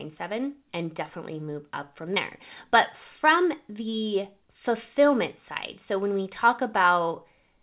997 and definitely move up from there. But from the fulfillment side. So when we talk about